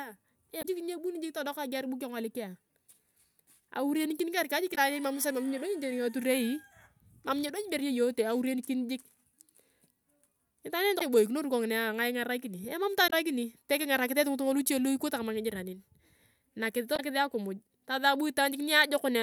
be jik nyebuni jik todok ajiar bu kengolik ayong. Aurenikin karika jik itaan en emam nyedonyi tani ngaturi, mam nyedonyi ibore yeyote gurekenikin jik. Itaan ingarakini pe kingarakis esi ngitunga luche li ikote koma ngijiranin. Nakis akumuj, sasa bu itan jik niajokoa